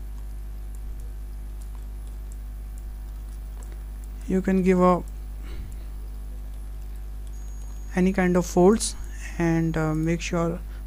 you can give a any kind of folds and uh, make sure